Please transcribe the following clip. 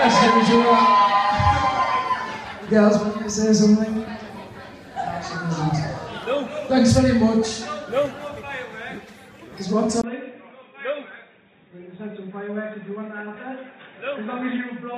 girls what you say something. No. Thanks very much. No. Is what something? No. We're gonna send some fireworks if you want that after. No. As long as you brought